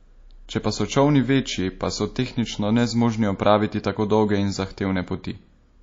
Če pa so čolni večji, pa so tehnično nezmožni opraviti tako dolge in zahtevne poti.